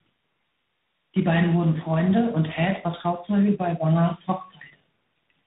Die beiden wurden Freunde und Head war Trauzeuge bei Barnards Hochzeit.